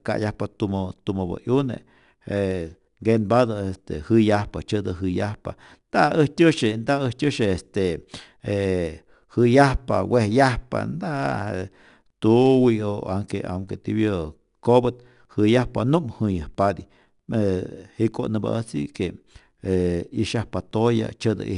ka'yajpa tumä tumäpä 'yune e nkenpatä jäyajpa, tzyätä jäyajpan, nta äjtyäsye nta äjtyäsye este ee jäyajpa, wejyajpa nt, tuwi' o anhke anhke tipyä kopät jäyajpa, nu'mjäyajpati ee jiko nämpa äjtzi que ee 'yisyajpa toya, tzyätä